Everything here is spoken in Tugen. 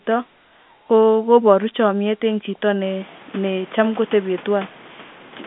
chito, ko- ko paru chamyet eng' chito ne- ne cham kotepie twai,